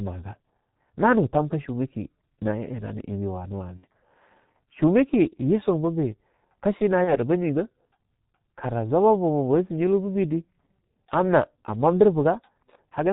hamaga. Nanu tamka shumaki na enani einbeh wane-wane. Shumaki yisu babi kah shina yarabga nyigah kara zwaba ba bu baze nyilwa bibidah amna a mwamdir begah. Hagah